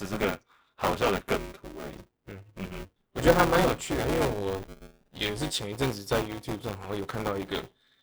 是个好笑的梗图而已。嗯嗯哼，我觉得还蛮有趣的，因为我也是前一阵子在 YouTube 上好像有看到一个